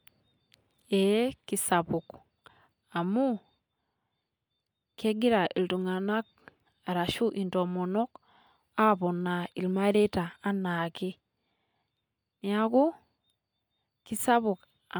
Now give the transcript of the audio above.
Eee kisapuk amuu, kegira iltung'anak arashu intomonok aponaa ilmareita anaake, niaku kisapuk